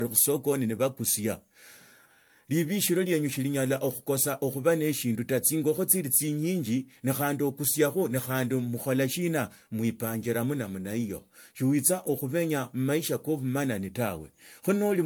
khusokoni ne bakusia libishiro lienyu silinyala okhukosa okhuba neshindu tawe tsingake tsili tsinyinji nakhandi okusiakho nakhandi okhula shina muipangiramo namna hiyo siwitsa ukhumenya amaisha ko bumanani tawe kho noli